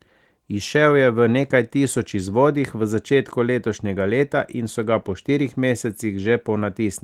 Izšel je v nekaj tisoč izvodih v začetku letošnjega leta in so ga po štirih mesecih že ponatisnili.